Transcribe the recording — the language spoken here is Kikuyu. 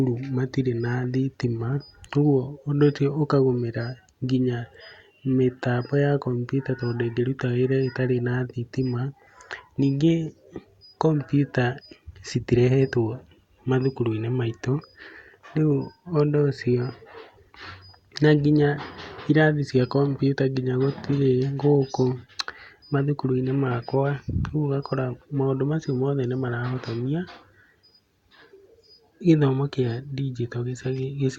matirĩ na thitima, ũguo ũndũ ũcio ũkagũmĩra nginya mĩtambo ya kombiuta tondũ ndĩngĩruta wĩra ĩtarĩ na thitima. Ningĩ kompiuta citirehetwo mathukuru-inĩ maitũ, rĩu ũndu ũcio, na nginya irathi cia kombiuta gũtirĩ gũkũ mathukuru-inĩ makwa. Ũguo ũgakora maũndu macio mothe nĩ ,marahotomia gĩthomo kĩa ndinjito gĩcigo-inĩ